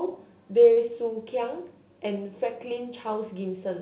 Bey Soo Khiang and Franklin Charles Gimson